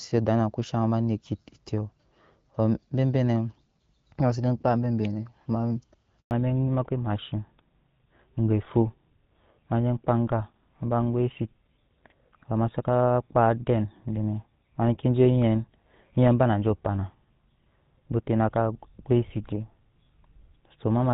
ze dami nama kushan ma neki etio bebenɛ egya ma seze kpaa bebe mabe maka emashiŋ oga foo maje kpaa anga maje goise kama zakaa kpaa dee mane keje yen yen ba na je opana bete naka goise ke to ema